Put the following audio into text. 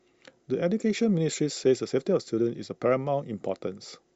the Education Ministry says the safety of students is of paramount importance